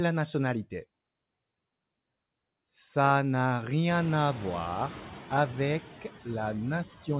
らナショナリテ。Ça n'a rien à voir avec la nationalité.